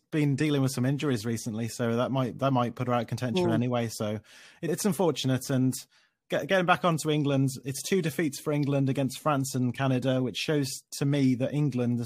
been dealing with some injuries recently, so that might that might put her out of contention yeah. Mm. anyway. So it, it's unfortunate. And get, getting back onto England, it's two defeats for England against France and Canada, which shows to me that England is